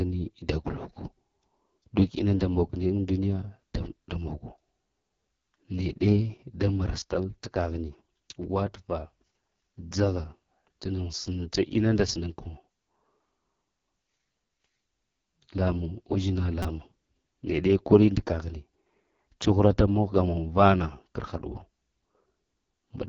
həni da gluku duk inu nda da munkini iŋ duniya da magu. Neɗe da marastal kahini wativa dzaha t nən inunda sənin ku. Lamuŋ uzhina lamuŋ, nede t kori t kahini cuhurata mahga mun vana kərhaɗuwo mbaɗa